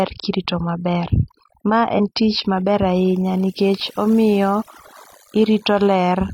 kirito maber, mae en tich maber ahinya nikech omiyo irito ler